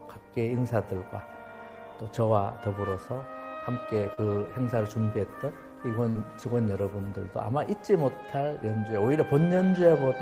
각계 인사들과 또 저와 더불어서 함께 그 행사를 준비했던 이건 직원 여러분들도 아마 잊지 못할 연주회, 오히려 본 연주회보다